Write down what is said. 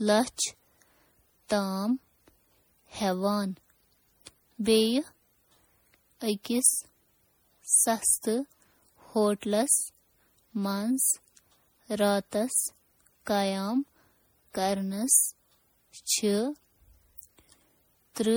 ٲٹھ سَتٕہ, رۄپیہِ تام ٲسِتھ، ییٚلہِ زَن پریمیم ہوٹلَس منٛز أکِس رٲژ ہُنٛد قۭمَت ہٮ۪کہِ تقریباً ستھ ساس زٕ ہتھ, پٮ۪ٹھٕ ,ستھ ساس ژور